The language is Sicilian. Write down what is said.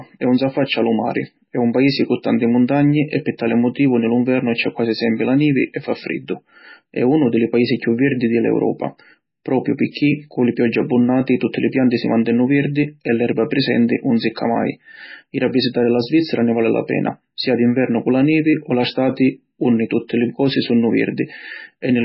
e ‘un s’affaccia a lu mari. È un paisi cu tanti muntagni e pi tali motivu ni lu nvernu c’è quasi sempri la nivi e fa friddu. È unu di li paisi chiù virdi di l’Europa propiu pirchì cu li pioggi abbunnati tutti li pianti si mantennu virdi e l’erva prisenti 'un sicca mai. Jiri a visitari la Svizzera ni vali la pena, sia di nvernu cu la nivi o la stati unni tutti li cosi sunnu virdi e ni li